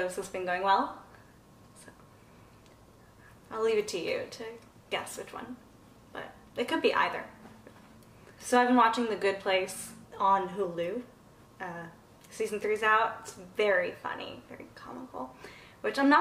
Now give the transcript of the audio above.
those has been going well. So I'll leave it to you to guess which one. But it could be either. So I've been watching The Good Place on Hulu. Uh, Season three's out. It's very funny, very comical, which I'm